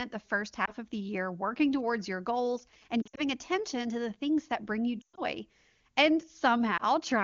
the first half of the year working towards your goals and giving attention to the things that bring you joy, and somehow trying